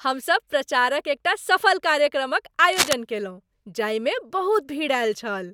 हमसभ प्रचारक एकटा सफल कार्यक्रमक आयोजन कयलहुँ जाहिमे बहुत भीड़ आयल छल।